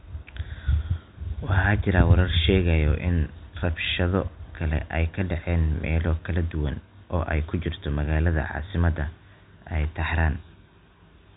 Waxaa jira warar sheegaya in rabshado kale ay ka dhaceen meelo kala duwan oo ay ku jirto magaalada caasimadda ah ee Tehran.